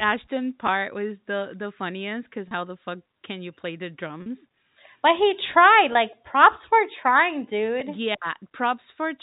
Ashton part was the the funniest because how the fuck can you play the drums? But he tried. Like props for trying, dude. Yeah, props for